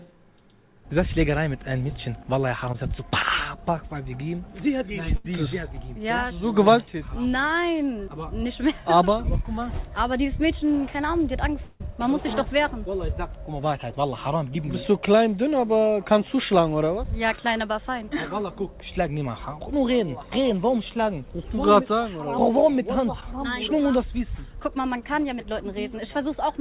Das Schlägerei mit einem Mädchen. Wallah, haben sie zu. so Nachbar war gegeben. Sie hat gegeben. Nein, sie, sie, hat gegeben. Ja, das ist so gewalttätig. Nein, aber, nicht mehr. Aber, aber, guck mal. aber dieses Mädchen, keine Ahnung, die hat angefangen. Man muss sich doch wehren. Wallah, ich sag, guck mal, Wahrheit, Wallah, haram, gib mir. Bist du klein, dünn, aber kannst zuschlagen, oder was? Ja, klein, aber fein. Ja, Wallah, guck, schlag niemand. Nur reden, reden, warum schlagen? Musst du gerade sagen, oder? Warum mit Hand? ich nur das Wissen. Guck mal, man kann ja mit Leuten reden. Ich versuch's auch